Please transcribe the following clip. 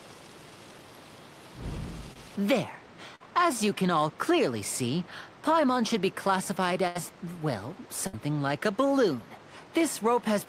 There. As you can all clearly see, Paimon should be classified as, well, something like a balloon. This rope has